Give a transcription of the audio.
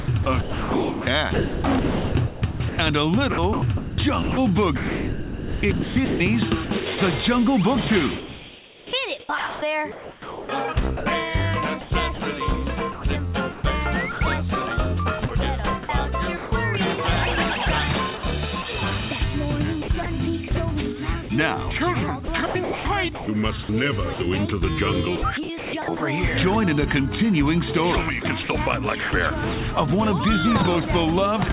a cool cat, and a little Jungle Boogie. It's Disney's The Jungle Book 2. Hit it, Papa Bear. Look for the bear necessities, the now. Children, come inside. You must never go into the jungle. Hey, over here. Join in the continuing story. Show me you can still fight like a bear. Of one of Disney's most beloved